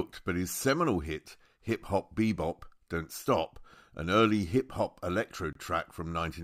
but his seminal hit, Hip Hop Bebop, Don't Stop, an early hip hop electro track from